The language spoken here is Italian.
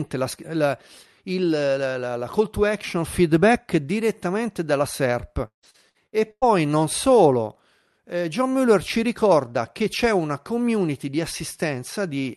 la, la, il, la, la, call to action feedback direttamente dalla SERP. E poi non solo, eh, John Mueller ci ricorda che c'è una community di assistenza di